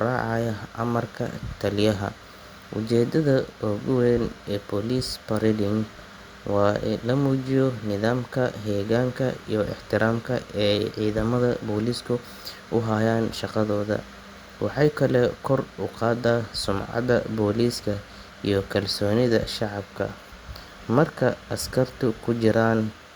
raacaya amarka taliyaha. Ujeeddada ugu weyn ee police parading waa in la muujiyo nidaamka, heeganka iyo ixtiraamka ay ciidamada boolisku u hayaan shaqadooda. Waxay kaloo kor u qaaddaa sumcadda booliska iyo kalsoonida shacabka. Marka askartu ku jiraan